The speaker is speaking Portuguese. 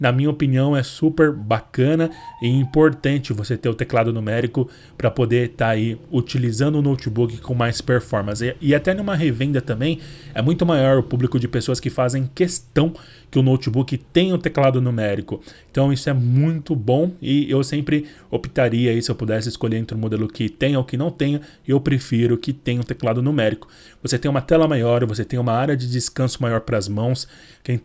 na minha opinião, é super bacana e importante você ter o teclado numérico para poder estar tá aí utilizando o notebook com mais performance. E, e até numa revenda também é muito maior o público de pessoas que fazem questão que o notebook tenha o teclado numérico. Então isso é muito bom e eu sempre optaria aí se eu pudesse escolher entre o um modelo que tenha ou que não tenha, eu prefiro que tenha o teclado numérico. Você tem uma tela maior, você tem uma área de descanso maior para as mãos. Quem